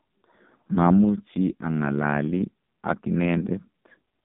mamuchi ang'alali ak inendet